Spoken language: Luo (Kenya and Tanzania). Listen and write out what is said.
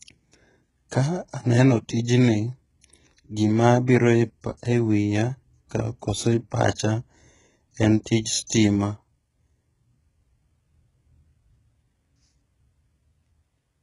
ka aneno tijni, gima bire e pa e wiya ka koso e pacha en tij stima